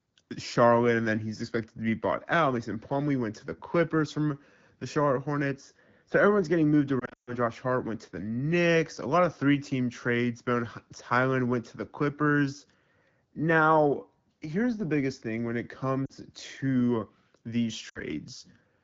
Charlotte, and then he's expected to be bought out. Mason Plumlee went to the Clippers from the Charlotte Hornets. So everyone's getting moved around. Josh Hart went to the Knicks. A lot of three team trades. Bones Hyland went to the Clippers. Now, here's the biggest thing when it comes to these trades.